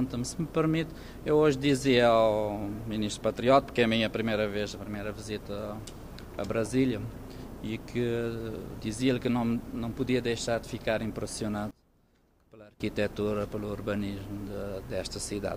se me permite, eu hoje dizia ao ministro Patriota, porque é a minha primeira vez, a primeira visita a Brasília, e que dizia-lhe que não, não podia deixar de ficar impressionado pela arquitetura, pelo urbanismo de, desta cidade.